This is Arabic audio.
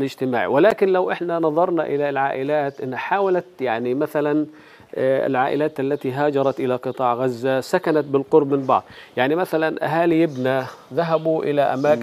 الاجتماعي ولكن لو احنا نظرنا إلى العائلات أنها حاولت يعني مثلا آه، العائلات التي هاجرت إلى قطاع غزة سكنت بالقرب من بعض يعني مثلا أهالي يبنى ذهبوا إلى أماكن